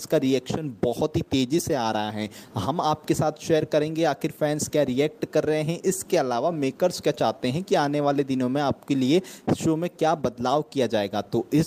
का रिएक्शन बहुत ही तेज़ी से आ रहा है हम आपके साथ शेयर करेंगे आखिर फैंस क्या रिएक्ट कर रहे हैं इसके अलावा मेकर्स क्या चाहते हैं कि आने वाले दिनों में आपके लिए शो में क्या बदलाव किया जाएगा तो